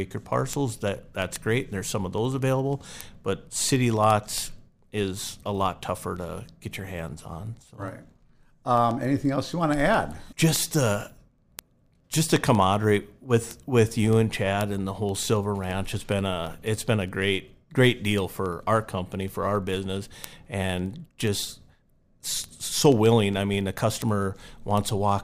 acre parcels, that that's great. There's some of those available, but city lots is a lot tougher to get your hands on. So. Right. Um, anything else you want to add? Just uh, just to camaraderie with with you and Chad and the whole Silver Ranch. It's been a it's been a great great deal for our company, for our business, and just so willing. I mean, a customer wants a walkout.